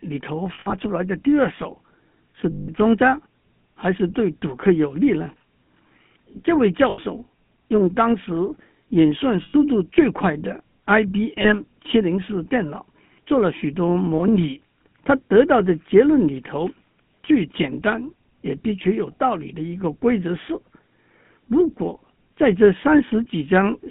里头发出来的第二手是庄家还是对赌客有利呢？这位教授用当时演算速度最快的 IBM 七零四电脑做了许多模拟，他得到的结论里头最简单也的确有道理的一个规则是：如果在这三十几张